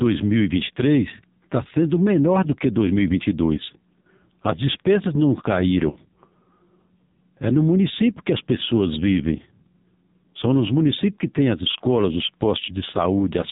2023 está sendo menor do que 2022. As despesas não caíram. É no município que as pessoas vivem. São nos municípios que tem as escolas, os postos de saúde, as